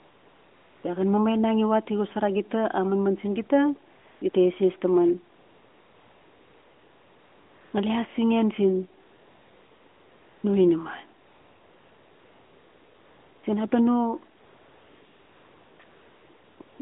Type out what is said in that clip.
bia xan mamainang iwa ti xosora gita a manman sin gita gita eses taman ngali asinxan sin no inaman sin abala